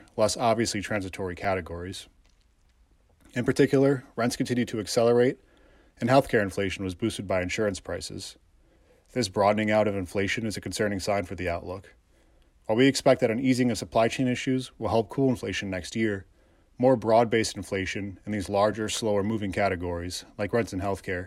less obviously transitory categories. In particular, rents continued to accelerate, and healthcare inflation was boosted by insurance prices. This broadening out of inflation is a concerning sign for the outlook. While we expect that an easing of supply chain issues will help cool inflation next year, more broad based inflation in these larger, slower moving categories, like rents and healthcare,